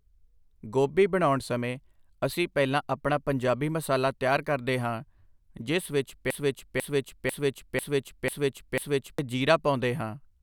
ਗੋਭੀ ਬਣਾਉਣ ਸਮੇਂ ਅਸੀਂ ਪਹਿਲਾਂ ਆਪਣਾ ਪੰਜਾਬੀ ਮਸਾਲਾ ਤਿਆਰ ਕਰਦੇ ਹਾਂ ਜਿਸ ਵਿੱਚ ਜ਼ੀਰਾ ਪਾਉਂਦੇ ਹਾਂ।